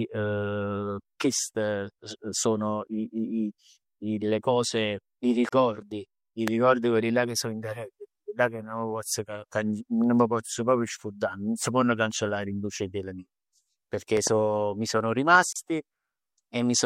chest sono i i i i le cose, i ricordi, i ricordi quelli là che so indelebili, chellillà ca nun m' pozz cancellà, nun m' pozz proprj scurdà, nun m' pozzo cancellà dint 'o cereviell meje, sono